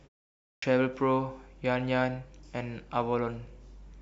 Travelpro Yan Yan and Avalon